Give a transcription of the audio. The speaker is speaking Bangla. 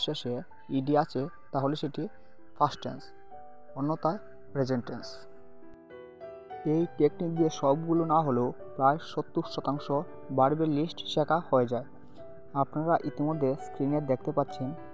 শেষে ইডি আছে তাহলে সেটি ফার্স্ট টেন্স অন্যথায় প্রেজেন্ট টেন্স এই টেকনিক দিয়ে সবগুলো না হলেও প্রায় সত্তর শতাংশ বাড়বে লিস্ট শেখা হয়ে যায় আপনারা ইতিমধ্যে স্ক্রিনে দেখতে পাচ্ছেন